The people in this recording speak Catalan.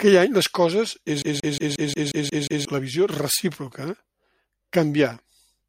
Aquell any les coses, és la visió recíproca, canvià.